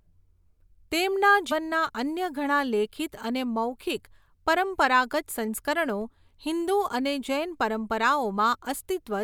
તેમના જીવનના અન્ય ઘણા લેખિત અને મૌખિક પરંપરાગત સંસ્કરણો હિન્દુ અને જૈન પરંપરાઓમાં અસ્તિત્વ